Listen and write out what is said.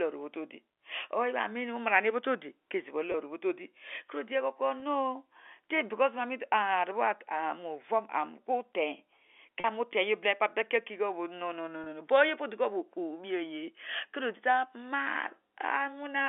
obho todi ooy obho aami uroarahi obho to di kezobho aloor obhoto di kero odi aghoor kua auooh ke becus aar obho aami ku teny karo, utenyio belehi paroitaki a kigh ooy no mo pooy opo dikuabho ooblaoy dio kediodi ta maa. Awina